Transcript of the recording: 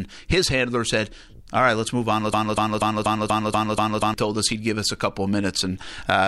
his handler said, all right, let's move on. Let's told us he'd give us a couple of minutes, and uh,